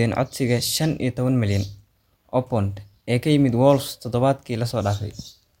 codsiga shan iyo tawan malyan oo pond ee ka yimid Wolves toddobaadkii la soo dhaafay.